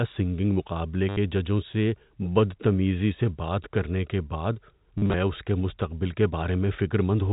singing مقابلے کے ججوں سے بدتمیزی سے بات کرنے کے بعد میں اس کے مستقبل کے بارے میں فکر مند